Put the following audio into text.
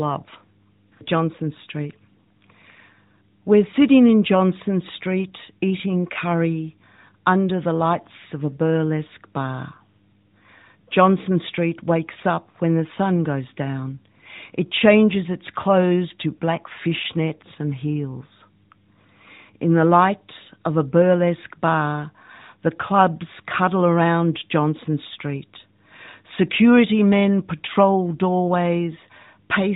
love. Johnson Street. We're sitting in Johnson Street eating curry under the lights of a burlesque bar. Johnson Street wakes up when the sun goes down. It changes its clothes to black fishnets and heels. In the light of a burlesque bar, the clubs cuddle around Johnson Street. Security men patrol doorways,